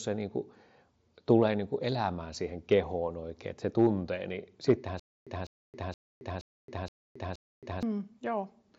se niin kuin, tulee niin kuin elämään siihen kehoon oikein, että se tuntee, niin sittenhän Mm, joo.